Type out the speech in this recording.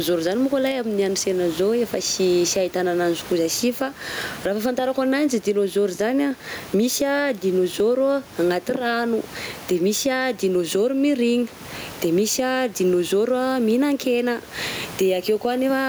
zany manko a lay amin'ny androsela zao efa sy- sy ahitagna agnazy koa za si, fa ra fahafantarako agnanjy de dinaozôro izany; misy dinaozôro agnaty rano, de misy a dinaozorô mirigna, de misy a dinaozôro mihinan-kena de ake koa nefa